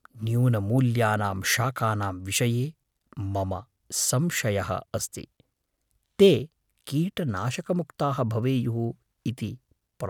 न्यूनमूल्यानां शाकानां विषये मम संशयः अस्ति, ते कीटनाशकमुक्ताः भवेयुः इति